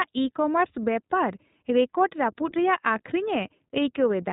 e-commerce ᱵᱮᱯᱟᱨ record ᱨᱟᱹᱯᱩᱫ ᱨᱮᱭᱟᱜ ᱟᱹᱠᱷᱨᱤᱧᱮ ᱟᱹᱭᱠᱟᱹᱣ ᱮᱫᱟ